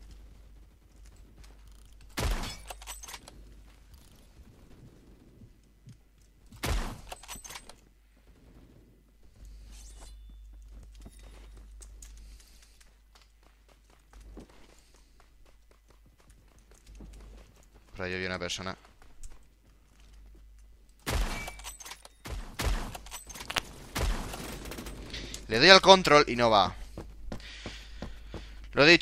Por una persona. Le doy al control y no va. Lo dicho,